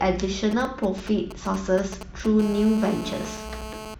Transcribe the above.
additional profit sources through new ventures